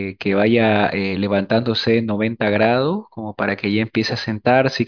que vaya eh, levantándose en 90 grados, como para que ya empiece a sentarse y